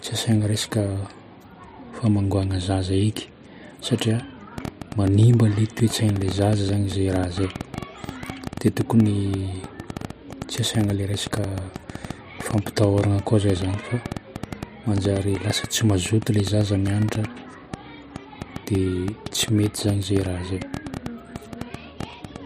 tsy asiana resaka famangoana zaza eky satria manimba ilay toe-tsain'ilay zaza zagny zay raha izay. Dia tokony tsy asiana ilay resaka fampitahoragna koa zagny satria manjary lasa tsy mazoto ilay zaza mianatra dia tsy mety zagny izay raha izay.